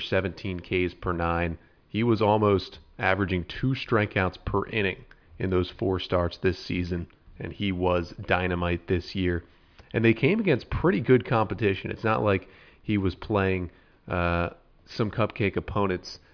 17 Ks per nine. He was almost averaging two strikeouts per inning in those four starts this season, and he was dynamite this year. And they came against pretty good competition. It's not like he was playing uh, some cupcake opponents